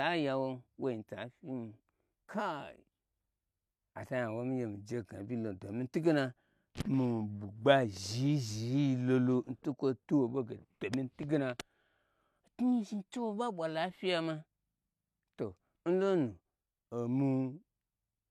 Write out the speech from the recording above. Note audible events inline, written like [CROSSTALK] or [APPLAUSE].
yawom woin ta fyim kai ata zhni awomi ngye mi je gna ɓyi lon domin ntungena mi n bwugba zhi zhi lolo n tu kwoi tu n woɓoge domin tugena [NOISE] knyi zhni to wo ɓa ɓwa lai fyi yam ma to n lo nu omi